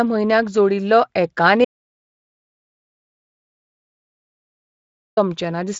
म्हयन्याक जोडिल्लो एकान जमचें ना